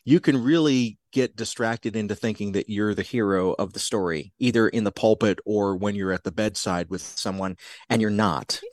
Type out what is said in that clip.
you can really get distracted into thinking that you're the hero of the story either in the pulpit or when you're at the bedside with someone and you're not